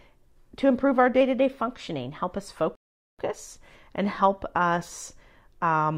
to improve our day to day functioning, help us focus, and help us um,